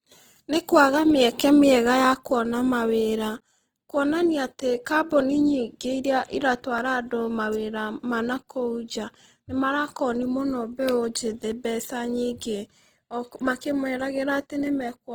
Nĩ kwaga mĩeke mĩega ya kuona mawĩra, kuonania atĩ kambũni nyingĩ iria iratwara andũ mawĩra ma nakũu nja, nĩmarakoni mũno mbeũ njĩthĩ mbeca, o makĩmeragĩra atĩ nĩmekuona